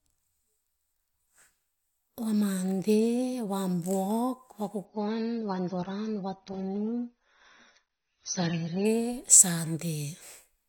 O mande, vabuok, vakukon, vadoran, vatonium, sarere, sande.